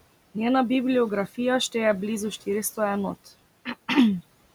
Njena bibliografija šteje blizu štiristo enot.